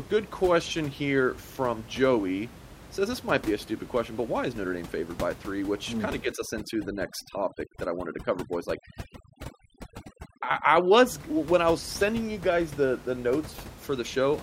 good question here from Joey says this might be a stupid question, but why is Notre Dame favored by three? Which mm. kind of gets us into the next topic that I wanted to cover, boys. Like, I, I was when I was sending you guys the the notes for the show,